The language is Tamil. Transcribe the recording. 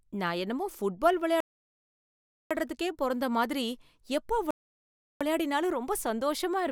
நான் என்னமோ ஃபுட்பால் விளையாடுறதுக்கே பொறந்த மாதிரி, எப்ப விளையாடினாலும் ரொம்ப சந்தோஷமா